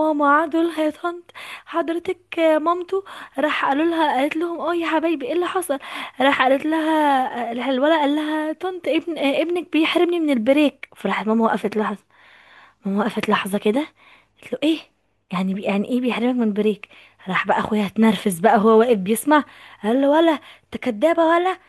ماما قعدوا لها يا طنط حضرتك مامته راح قالوا لها قالت لهم اه يا حبايبي ايه اللي حصل راح قالت لها راح الولد قال لها طنط ابن آه، ابنك بيحرمني من البريك فراحت ماما وقفت لحظه ماما وقفت لحظه كده قالت له ايه يعني بي يعني ايه بيحرمك من البريك راح بقى اخويا اتنرفز بقى هو واقف بيسمع قال له ولا انت كدابه ولا